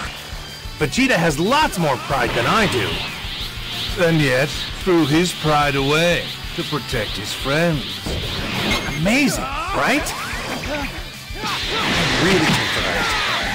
Vegeta has lots more pride than I do. And yet, threw his pride away to protect his friends. Amazing, right? I really special for that.